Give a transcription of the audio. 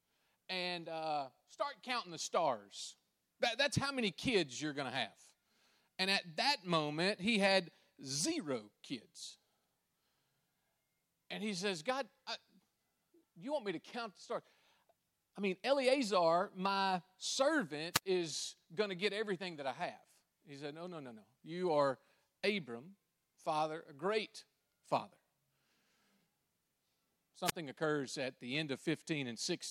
and uh, start counting the stars? That, that's how many kids you're going to have. And at that moment, he had zero kids. And he says, God, I, uh, you want me to count the stars? I mean, Eliezer, my servant, is going to get everything that I have. He said, No, no, no, no. You are Abram, father, a great father. Something occurs at the end of 15 and